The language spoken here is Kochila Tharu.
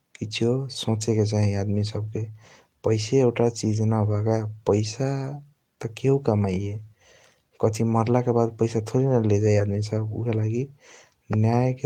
किसियों सोचएके चाही आदमी सब के पैसा एउटा चीज न बाका पैसा त केहु कमैया । कथी मरला के बाद पैसा थोरी न लेजाई आदमी सब ऊहएलगी नया के